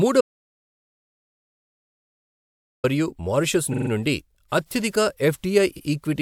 మూడవది మరియు మారిషస్ నుండి అత్యధిక ఎఫ్డిఐ ఈక్విటీ